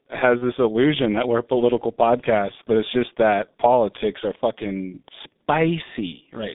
has this illusion that we're a political podcast, but it's just that politics are fucking spicy right